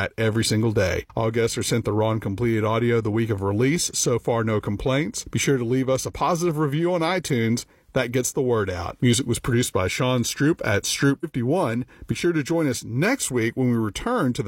every single day. All guests are sent the raw and completed audio the week of release. So far, no complaints. Be sure to leave us a positive review on iTunes. That gets the word out. Music was produced by Sean Stroop at Stroop 51. Be sure to join us next week when we return to the